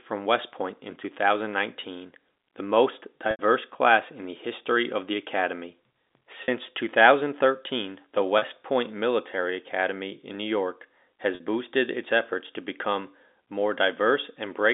from West Point in 2019, the most diverse class in the history of the Academy. Since 2013, the West Point Military Academy in New York has boosted its efforts to become more diverse and break